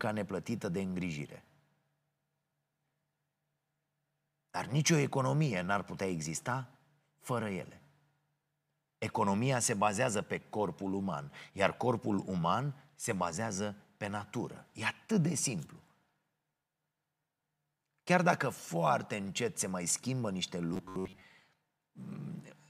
neplătită de îngrijire. Dar nicio economie n-ar putea exista fără ele. Economia se bazează pe corpul uman, iar corpul uman se bazează pe natură. E atât de simplu. Chiar dacă foarte încet se mai schimbă niște lucruri, mm,